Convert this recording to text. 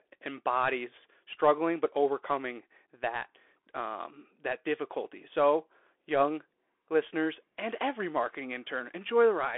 embodies struggling but overcoming that um, that difficulty. So, young listeners and every marketing intern, enjoy the ride.